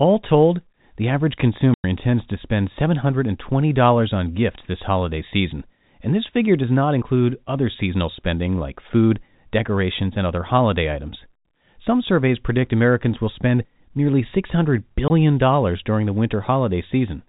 All told, the average consumer intends to spend $720 on gifts this holiday season, and this figure does not include other seasonal spending like food, decorations, and other holiday items. Some surveys predict Americans will spend nearly $600 billion during the winter holiday season.